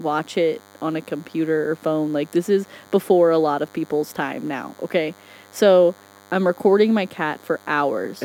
watch it on a computer or phone. Like this is before a lot of people's time now. Okay, so I'm recording my cat for hours,